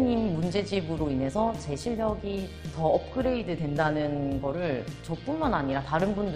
선생님 문제집으로 인해서 제 실력이 더 업그레이드 된다는 거를 저뿐만 아니라 다른